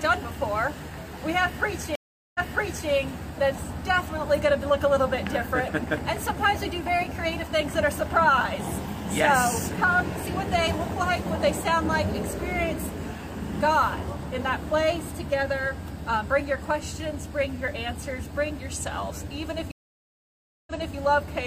done before. We have preaching that's definitely going to look a little bit different. and sometimes we do very creative things that are surprise. Yes. So come see what they look like, what they sound like, experience God in that place together um, bring your questions, bring your answers, bring yourselves, even if you love